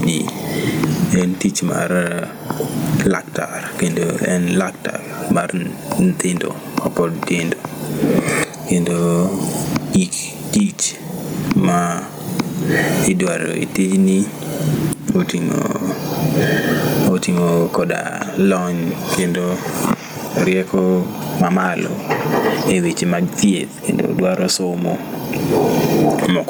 tijni en tich mar laktar kendo en laktar mar nthindo mapod tindo kendo gik tich ma idwaro e tijni oting'o koda lony kendo rieko mamalo e weche mag thieth kendo dwaro somo